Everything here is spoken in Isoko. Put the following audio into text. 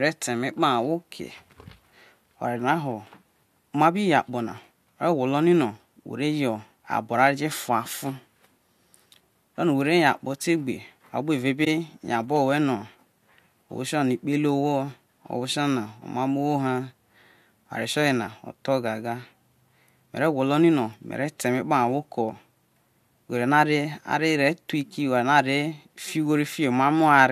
te eme kpoho me be̱ yo akpo na ogwolo ni no were yo abo ra re jo fuafo o̱ro̱no̱ were yo akpo te gbe ahwo kpobi ve bi ria abo̱ ho̱ owhe̱no̱ owo twane kpele owho in o omamo̱ owho ha mare gwolo no oware tioye na mare te mi te giga. Me̱re̱ gwoḻo̱ ni no mere ta eme̱ kiro ke awho kpaho oghere no aro thuo̱ eki owere na ave fio ugho ri fio, omamo oware